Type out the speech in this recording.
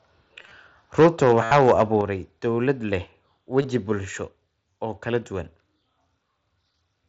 Ruto waxa uu abuuray dawlad leh waji bulsho oo kala duwan.